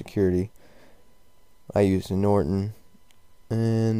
security. I used a Norton and